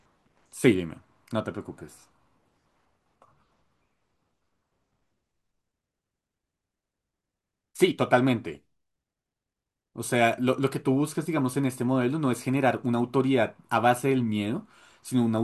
sí, dime, no te preocupes. Sí, totalmente. O sea, lo, lo que tú buscas, digamos, en este modelo no es generar una autoridad a base del miedo, sino una